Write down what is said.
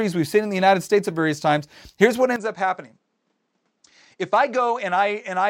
we've seen in the United States at various times. Here's what ends up happening. If I go and I and I